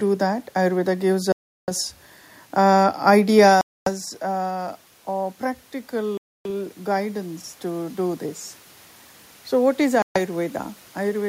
do that. Ayurveda gives us uh, ideas uh, or practical guidance to do this. So, what is Ayurveda? Ayurveda